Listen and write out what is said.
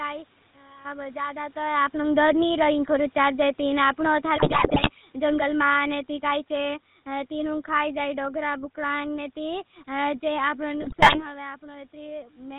काई जादातर आपनों डर नेरे इंखुरोचार। जे तीन आपनों थाली जाजे जंगल मां ने ती काई चे। तीनों खाई जाई डोग्रां बुक्ड।